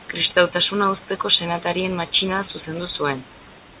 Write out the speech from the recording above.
kristautasuna uzteko senatarien matxinada zuzendu zuen.